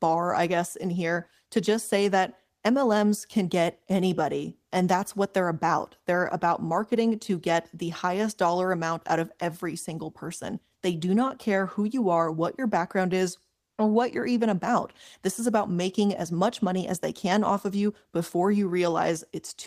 I guess, in here to just say that MLMs can get anybody, and that's what they're about. They're about marketing to get the highest dollar amount out of every single person. They do not care who you are, what your background is, or what you're even about. This is about making as much money as they can off of you before you realize it's